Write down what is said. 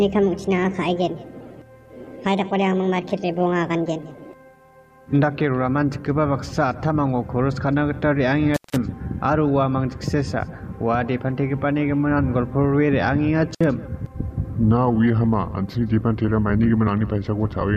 பில்லி கம் வச்சு நாங்கள் haida kore amang market re bonga kan gen ndake raman chikba baksa athamang go khoros khana gata re angi achim aru wa mang chisesa wa de phante ke pani ge manan gol phor re re angi achim na wi hama anthi de phante re mani ge manani paisa go chawing